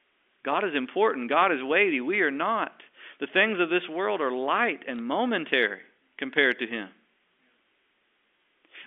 God is important. God is weighty. We are not. The things of this world are light and momentary compared to Him.